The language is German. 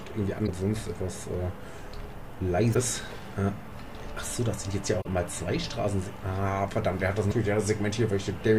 irgendwie anders als sonst, etwas äh, leiser alles. Äh, ach so, das sind jetzt ja auch mal zwei Straßen. Ah, verdammt, wer hat das natürlich, der hat das segmentiert, weil ich den David